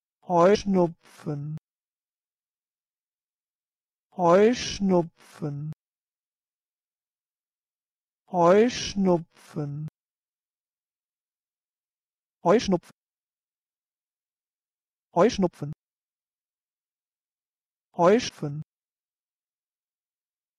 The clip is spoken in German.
Heuschnupfen Heuschnupfen Heuschnupfen Heuschnupfen Heuschnupfen Heuschnupfen